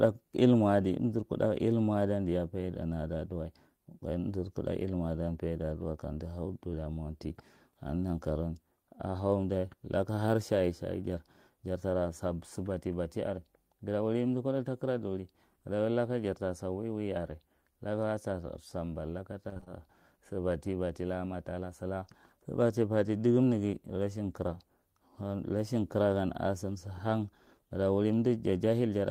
ilmu adi umzur kuda ilmu adiyan falda na adiwa umdi kudda ilmu adiyan faida da diwa kandi hau dun a mowanti. Kaneghi nankarou wan a hauunda laka harshasha jarta lasa sibatti bafti guzt wuri umda kuda ta kira duri ghzta wuri laka jarta sa waiwei are laka saba laka ta sa sibatiti batti. Matda, silaka sibatti bafti dugum neghi rashim kira rashin kira gan e sin sihan ghzta wuri umdu jahil jata